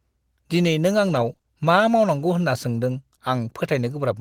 दिनै नों आंनाव मा मावनांगौ होन्ना सोंदों आं फोथायनो गोब्राब